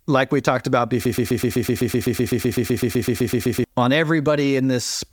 like we talked about before, on everybody in this